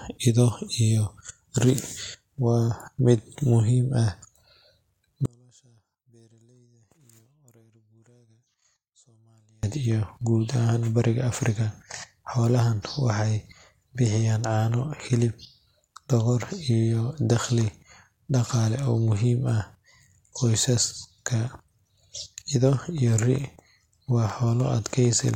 ido iyo ri’ waa mid muhiim u ah nolosha beeraleyda iyo reer guuraaga Soomaaliyeed iyo guud ahaan Bariga Afrika. Xoolahan waxay bixiyaan caano, hilib, dhogor, iyo dakhli dhaqaale oo muhiim u ah qoysaska. Ido iyo ri’ waa xoolo adkaysi